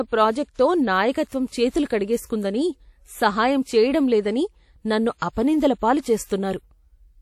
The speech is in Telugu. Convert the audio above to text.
ప్రాజెక్ట్తో నాయకత్వం చేతులు కడిగేస్కుందని, సహాయం చేయడం లేదని నన్ను అపనిందల పాలు చేస్తున్నారు.